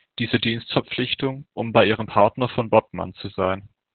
diese Dienstverpflichtung, um bei ihrem Partner von Bodmann zu sein.